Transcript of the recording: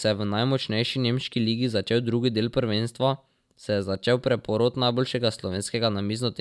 se je v najmočnejši nemški ligi začel drugi del prvenstva, se je začel preporod najboljšega slovenskega namiznoteniškega